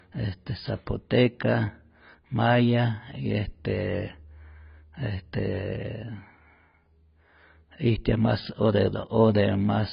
este zapoteca, maya y estee est ijtyaj mas oteta ote mas